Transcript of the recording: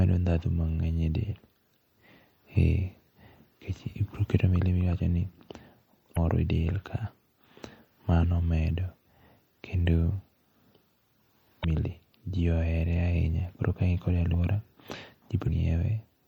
omedo ndhadhu mang'eny edel, eh obiro keto milimili moro edel , iwacho ni eh moro e del kae, mano omedo kendo mili ji ohere ahinya koro ka in kode e aluora, ji biro nyiewe,